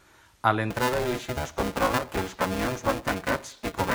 A l'entrada i eixida es controla que els camions van tancats i